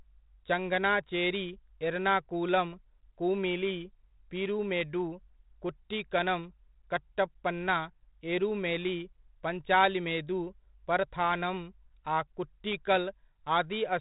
चंगनाचेरी, एर्नाकुलम, कुमिली, पीरुमेडु, कुट्टिकनम, कट्टप्पना, एरुमेली, पञ्चालीमेदु, परथानम आ कूट्टिकल आदि